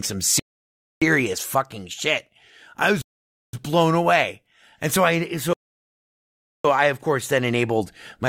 some serious fucking shit. I was blown away. And so I, so I of course then enabled my